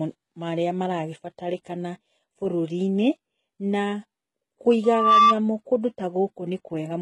marĩa marakĩbatarĩkana bũrũri -inĩ. Na kũigaga nyamũ kũndũ ta gũkũ nĩ kwega